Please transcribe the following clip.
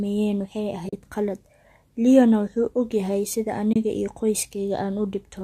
sameeyeen waxay ahayd qalad, Leo-na wuu ogyahay sida aniga iyo qoyskeyga aan u dhibtoonay."